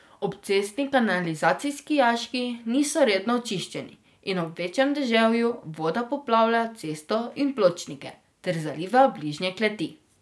Obcestni kanalizacijski jaški niso redno čiščeni in ob večjem deževju voda poplavlja cesto in pločnike ter zaliva bližnje kleti.